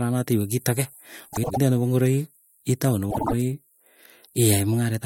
mung'aranatak iwe kiit agee. Ko ngiwendi akot nepa ingoroik itau nepa ingoroik iai mung'aret